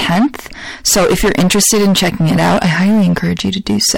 10th. So if you're interested in checking it out, I highly encourage you to do so.